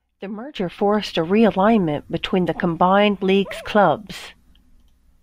The merger forced a realignment between the combined league's clubs.